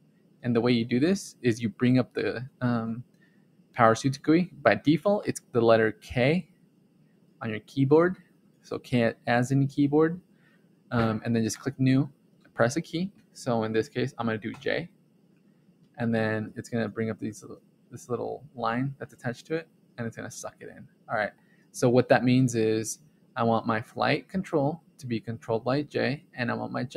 And the way you do this is you bring up the um, Power suit GUI. By default, it's the letter K on your keyboard. So can as in keyboard. Um, and then just click new, press a key. So in this case, I'm gonna do J. And then it's gonna bring up these this little line that's attached to it and it's gonna suck it in. All right, so what that means is I want my flight control to be controlled by J and I want my